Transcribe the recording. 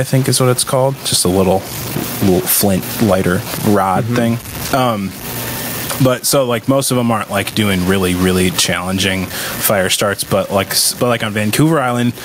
think is what it's called, just a little little flint lighter rod mm-hmm. thing. Um, but so like most of them aren't like doing really really challenging fire starts, but like but like on Vancouver Island,